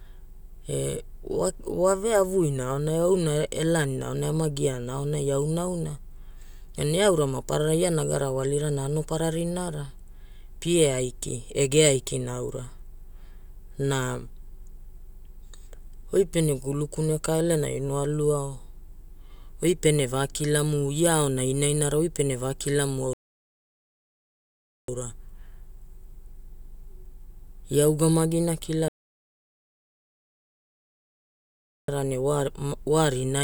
E waveavu ina aonai auna elaani aonai ama giaana aonai auna aunaa. Eaura maparara iana garawalirana aura anopara rinaara, pie aiki e geaikina aura. Na, oi pene gulukune ka epinai ono alu ao oi pene vaakilamu ia aona inainara oi pene vaa kilamu aura, ia ugamigina kilara wa rina